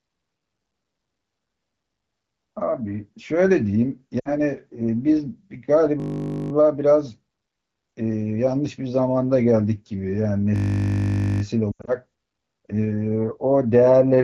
Abi şöyle diyeyim yani e, biz galiba biraz e, yanlış bir zamanda geldik gibi yani nesil olarak e, o değerlerin